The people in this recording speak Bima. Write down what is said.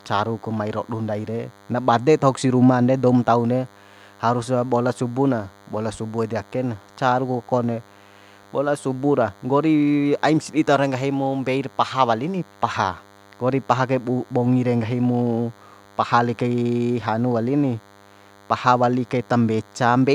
caru ku mai rodun ndai re na bade tahok si ruman de doum ntaun re harus bola subu na bola subu ede ake na caru ku kone bola subu ra nggori aim sidi taho re nggahimo mbei ra paha wali ni paha nggori paha kai bongi re nggahi mu paha li kai hanu wali ni paha wali kai tambeca mbei